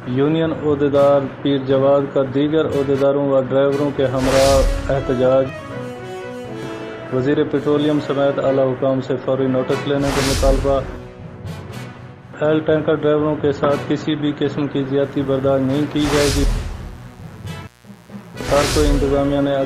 union अहदेदार पीर जवाद का दीगर अहदेदारों व ड्राइवरों के हमरा एहतजाज वजीर पेट्रोलियम समेत अला हुकाम से फौरी नोटिस लेने का मुतालबा हेल टैंकर ड्राइवरों के साथ किसी भी किस्म की ज्यादा बर्दाश्त नहीं की जाएगी हर कोई इंतजामिया ने